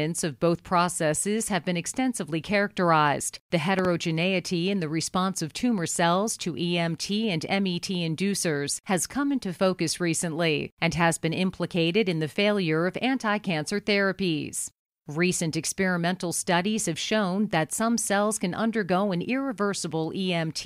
of both processes have been extensively characterized. The heterogeneity in the response of tumor cells to EMT and MET inducers has come into focus recently and has been implicated in the failure of anti cancer therapies. Recent experimental studies have shown that some cells can undergo an irreversible EMT